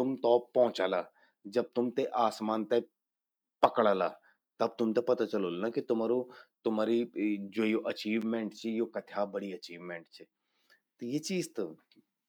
तम तौ पौचाला। जब तुम ते आसमान ते पकड़ला। तब तुमते पता चलोलु ना कि तुमारु, तुमरि ज्वो या अचीवमेंट चि यो कथ्या बड़ि अचीवमेंट चि। त यि चीज त